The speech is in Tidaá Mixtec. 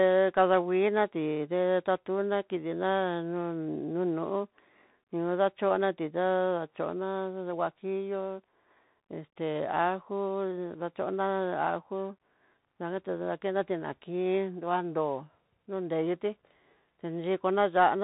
kadanguina tí nde tatuna kidiná nuunó ihó dachona tidaa dachana huajillo este ajo ndachona ajo tanati dakena tinakii, luannro nruyoté naxhikona ya'ána